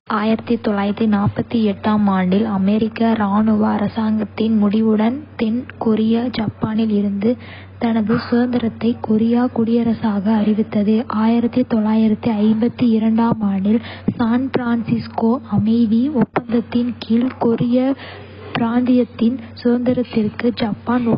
ஆம் ஆண்டில், அமெரிக்க இராணுவ அரசாங்கத்தின் முடிவுடன், தென் கொரியா ஜப்பானில் இருந்து தனது சுதந்திரத்தை கொரியா குடியரசாக அறிவித்தது. ஆம் ஆண்டில், சான் பிரான்சிஸ்கோ அமைதி ஒப்பந்தத்தின் கீழ் கொரிய பிராந்தியத்தின் சுதந்திரத்திற்கு ஜப்பான்